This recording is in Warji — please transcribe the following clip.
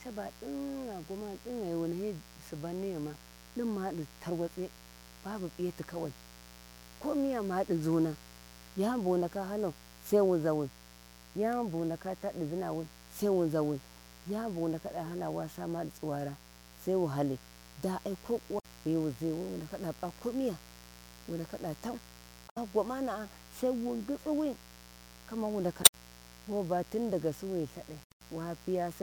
Caba dingha caba dingha wu nahi Subann nighuma din ma di tarwatse babu p’iyatin kawai, ko miya ma di nzuna yani bu wu ndaka halau sai wu nzawi, yani bu wu ndaka ta di Vinawi sai wu zawi yani bu wu ndaka hale, ma wa da ɗi tsuwa sai wu hali da ai kokuwa ghi wu ziwi wu ndaka da P’a kowiya wu ndaka da yau amma gwanana’ sai wu ngitsiwi kamar wu ndaka wa ba tina daga duwi ghi lthadai wa piya sai